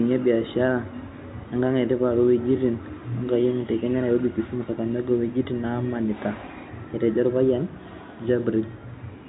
biasharani e ang' e tipat o wejitin enkiyengiyeng' te Kenya Nairobi, Kisumu, Kakamega o wejitin naamanita," Etejo Olpayian Jibril.